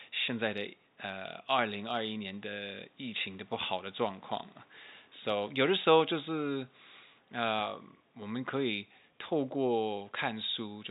现在的。呃，二零二一年的疫情的不好的状况，So 有的时候就是，呃，我们可以透过看书，就